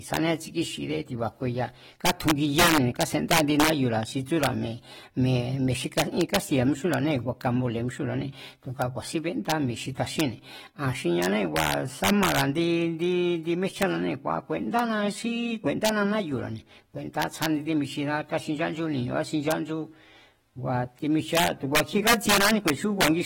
tsjádé kátsíkíxidé ti̱ba̱ jkueya, katjungiyánine̱ kásendá indi náyu̱ra̱ xi tsúra̱ mi̱e̱, mi̱e̱ xi kas xi ien kástiya̱ mixúnra̱anée̱ nga guakamole̱ mixúnra̱anée̱, nga ku̱a̱sín béndá mi̱e̱ xi taxínne̱ aa̱n xi ñanée̱ ngua̱ sá mara̱ ndi ndi mi̱e̱jchánanée̱ ngua̱ ku̱e̱ndána xí ku̱e̱ndána náyu̱ra̱ne̱, ku̱e̱ndá tsjáni tímichidéá káxinchánchú ni̱ñu̱ kaxinchanchú ngua̱ timichiá tu̱ ku̱a̱kji kátsienia kju̱e̱chú ku̱a̱ngixún